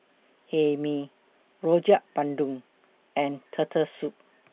Hae Mee Rojak Bandung and Turtle Soup